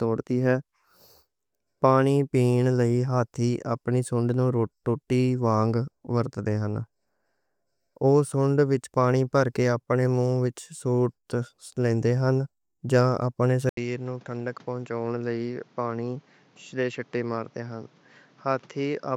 توڑ دی ہے۔ پانی پین لئی ہاتھی اپنی سونڈ نوں لوٹے دی طرح ورت دے ہن۔ او سونڈ وچ پانی بھر کے اپنے مُوں وِچ سُٹ لیندے ہن تے اپنے شریر نوں ٹھنڈک پہنچاون لئی پانی دے شٹے ماردے ہن۔ ہاتھی